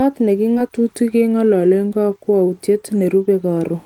Kot nekingoten ngo'tutik kongololen kokwoutyet nerube koron.